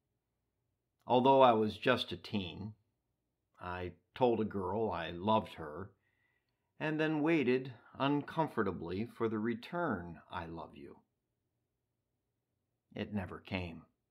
Although I was just a teen, I told a girl I loved her, and then waited uncomfortably for the return I love you. It never came.